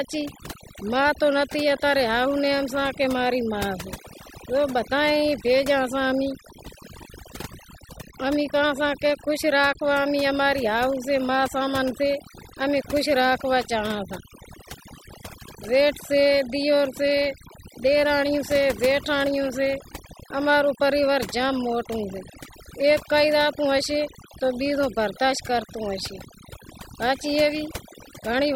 باقی ماں تو نتھی امیں کہاں ساں کہ خوش راکھاں اماں ری ہائو سے ما سمان سے امیں خوش راکھوا چاہاں ساں، زیٹھ سے دیور سے ڈیرانڑی سے زیٹھانڑی سے امارو پریوار جام موٹو سے، ایک ہی کہاتو زائیشے تو بیزو برداشت کرتو زائیشے ایوی گھنڑی